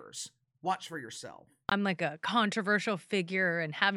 Watch for yourself. I'm like a controversial figure and having